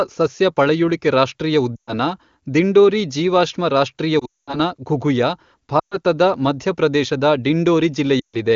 ಸಸ್ಯ ಪಳೆಯುಳಿಕೆ ರಾಷ್ಟ್ರೀಯ ಉದ್ಯಾನ, ದಿಂಡೋರಿ ಜೀವಾಶ್ಮ ರಾಷ್ಟ್ರೀಯ ಉದ್ಯಾನ ಘುಘುಯಾ ಭಾರತದ ಮಧ್ಯಪ್ರದೇಶದ ಡಿಂಡೋರಿ ಜಿಲ್ಲೆಯಲ್ಲಿದೆ.